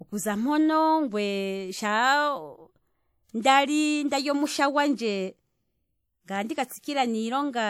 okuza mpono ngaye sha ndali omusha gwandje, ngaa tandi ka tsikila niilonga,